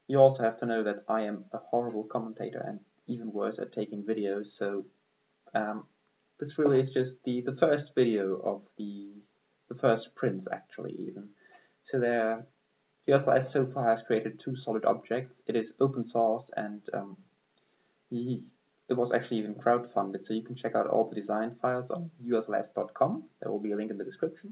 you also have to know that I am a horrible commentator and even worse at taking videos, so um, this really is just the, the first video of the, the first prints, actually, even. So there, GeoSlice so far has created two solid objects. It is open source and um, it was actually even crowdfunded, so you can check out all the design files on you-sls.com. There will be a link in the description.